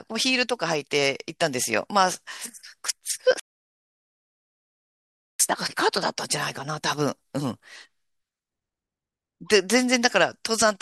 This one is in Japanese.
もうヒールとか履いて行ったんですよ。まあ、靴、なんかスカートだったんじゃないかな、多分。うん。で、全然だから登山と